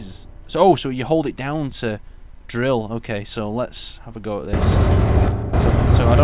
So, oh, so you hold it down to drill. Okay, so let's have a go at this so I don't